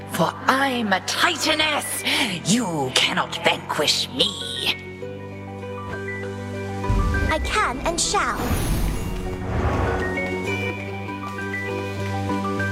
For I'm a titaness. You cannot vanquish me. I can and shall.